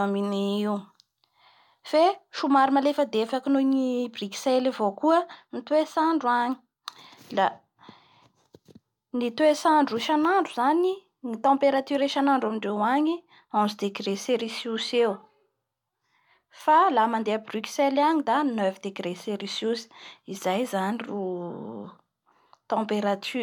Royaume-Uni io fe somary malefadefaky nohon'ny Bruxelle avao koa ny toetrandro agny. Da ny toetrandro isanandro ny temperature isanandro amindreo agny onze degré cerissiuce eo fa laha mandeha à Bruxelle agny da n oeuf degré cerissiuce izay zany ro temperature